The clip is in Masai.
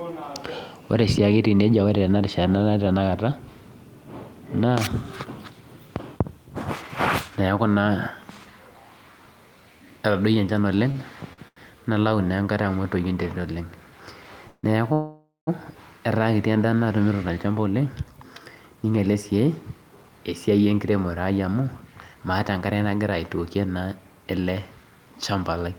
ore si tenarishata natiu tanakata na neaku na etadoyie enchan oleng nalau na enkare amu etoyio enterit oleng neaku etaa kiti endaa natumito tolchamba oleng ninyale si esiai enkiremore amu maata enkare nagira aitookie eleshamba lai